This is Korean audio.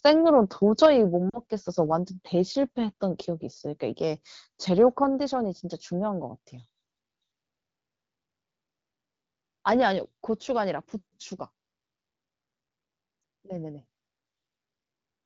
생으로는 도저히 못 먹겠어서 완전 대실패했던 기억이 있어요. 그러니까 이게 재료 컨디션이 진짜 중요한 것 같아요. 아니, 아니요. 고추가 아니라 부추가. 네네네.